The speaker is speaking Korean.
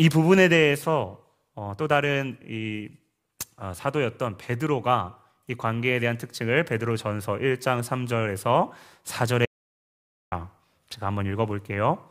이 부분에 대해서 어, 또 다른 이 아, 사도였던 베드로가 이 관계에 대한 특징을 베드로전서 1장 3절에서 4절에 제가 한번 읽어볼게요.